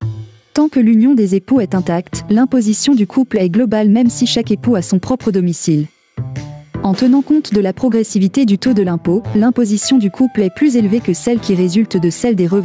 Tant que l'union des époux est intacte, l'imposition du couple est globale même si chaque époux a son propre domicile. En tenant compte de la progressivité du taux de l'impôt, l'imposition du couple est plus élevée que celle qui résulte de celle des